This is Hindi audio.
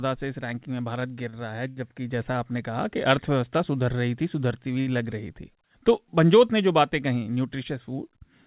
से इस रैंकिंग में भारत गिर रहा है जबकि जैसा आपने कहा कि अर्थव्यवस्था सुधर रही थी सुधरती हुई लग रही थी तो बंजोत ने जो बातें कही न्यूट्रिशियस फूड